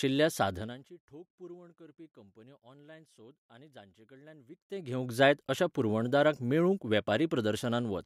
आशिल्ल्या साधनांची ठोक पुरवण करपी कंपन्यो ऑनलायन सोद आनी जांचेकडल्यान विकतें घेवंक जायत अशा पुरवणदारांक मेळूंक वेपारी प्रदर्शनांत वच.